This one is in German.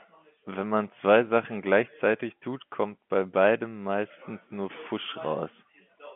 Wenn man zwei Sachen gleichzeitig tut, kommt bei beidem meistens nur Pfusch raus.